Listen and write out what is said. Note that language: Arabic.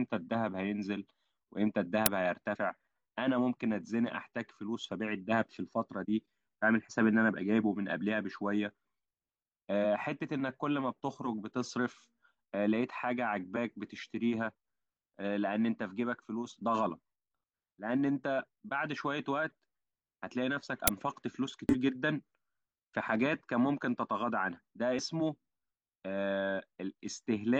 إمتى الذهب هينزل وإمتى الذهب هيرتفع أنا ممكن أتزنق أحتاج فلوس فبيع الذهب في الفترة دي أعمل حساب إن أنا أبقى جايبه من قبلها بشوية آه، حتة إنك كل ما بتخرج بتصرف آه، لقيت حاجة عجباك بتشتريها آه، لأن أنت في جيبك فلوس ده غلط لأن أنت بعد شوية وقت هتلاقي نفسك أنفقت فلوس كتير جدا في حاجات كان ممكن تتغاضى عنها ده اسمه آه، الاستهلاك